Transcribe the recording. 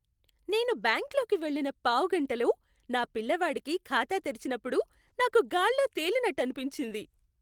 నేను బ్యాంకులోకి వెళ్ళిన పావుగంటలో నా పిల్లవాడికి ఖాతా తెరిచినప్పుడు నాకు గాల్లో తెలినట్టనిపించింది.